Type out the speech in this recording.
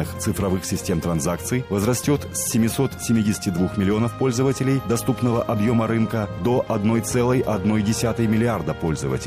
цифровых систем транзакций, возрастет с 770 72 миллионов пользователей доступного объема рынка до 1,1 миллиарда пользователей,